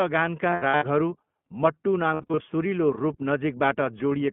यक्षगानका रागहरू मट्टू नामको सुरिलो रूप नजिकबाट जोडिएको